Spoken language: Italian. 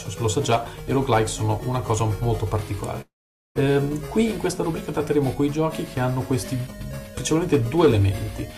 lo sa già, i roguelike sono una cosa molto particolare. Ehm, qui in questa rubrica tratteremo quei giochi che hanno questi principalmente due elementi,